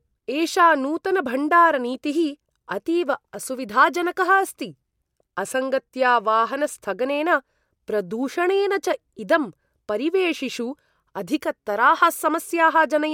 एषा नूतनभण्डारनीतिः अतीव असुविधाजनकः अस्ति, असङ्गत्या वाहनस्थगनेन, प्रदूषणेन च इदं परिवेशिषु अधिकतराः समस्याः जनयति।